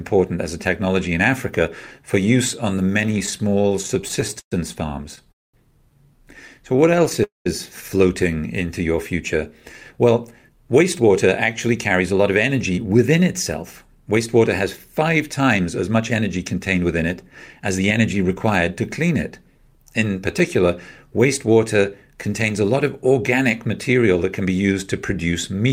important as a technology in Africa for use on the many small subsistence farms. So, what else is floating into your future? Well, wastewater actually carries a lot of energy within itself. Wastewater has five times as much energy contained within it as the energy required to clean it. In particular, wastewater contains a lot of organic material that can be used to produce